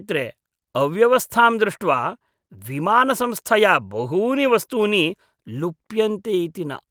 अव्यवस्थां दृष्ट्वा विमानसंस्थया बहूनि वस्तूनि लुप्यन्ते इति न